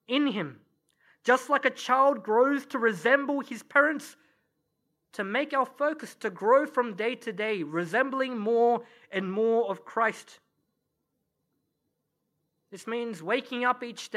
in Him. Just like a child grows to resemble his parents, to make our focus to grow from day to day, resembling more and more of Christ. This means waking up each